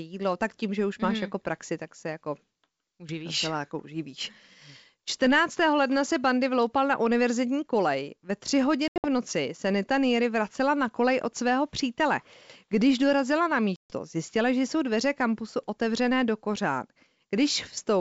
jídlo, tak tím, že už máš mm. jako praxi, tak se jako uživíš. Celá jako uživíš. 14. ledna se bandy vloupal na univerzitní kolej. Ve tři hodiny v noci se Nita Nieri vracela na kolej od svého přítele. Když dorazila na místo, zjistila, že jsou dveře kampusu otevřené do kořán. Když vstoupila,